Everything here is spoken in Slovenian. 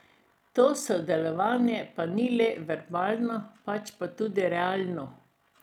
To sodelovanje pa ni le verbalno, pač pa tudi realno.